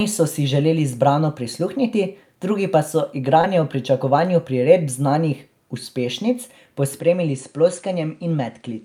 so si želeli zbrano prisluhniti, drugi pa so igranje v pričakovanju priredb znanih uspešnic, pospremili s ploskanjem in medklici.